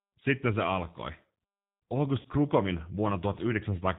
Sitten se alkoi. August Krukovin vuonna 1908